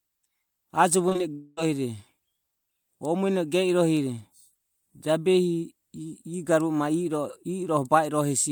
ajo vuene rohire o o muene ge i rohire jabehi ie garue i mae i i rohe o ba i rohe